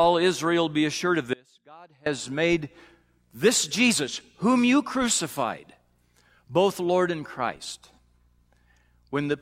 all Israel be assured of has made this Jesus, whom you crucified, both Lord and Christ. When the